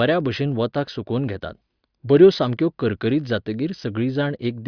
बऱ्याभशेन वताक सुकोवन घेतात, बऱ्यो सामक्यो करकरीत जातगीर सगळीं जाण एक